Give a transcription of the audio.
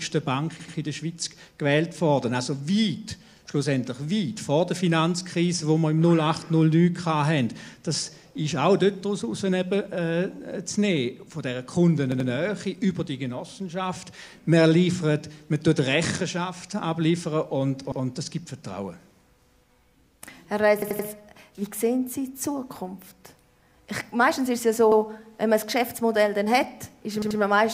Bank in der Schweiz gewählt worden. Also weit schlussendlich weit vor der Finanzkrise, wo wir im 08-09 hatten, das ist auch dort daraus eben, äh, äh, zu nehmen, von dieser Kundennähe über die Genossenschaft. Man liefert, man tut Rechenschaft abliefern und, und das gibt Vertrauen. Herr Reis, wie sehen Sie die Zukunft? Ich, meistens ist es ja so, wenn man ein Geschäftsmodell dann hat, ist man meistens